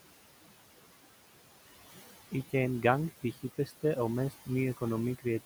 Ikke en gang de hippeste og mest nyøkonomi-kreative.